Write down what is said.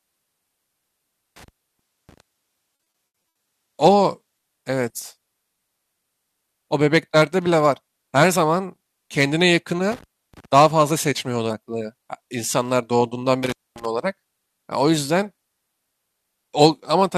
O evet. O bebeklerde bile var. Her zaman kendine yakını daha fazla seçmeye odaklı. Ha, insanlar doğduğundan olarak. Ha, O yüzden Ol, ama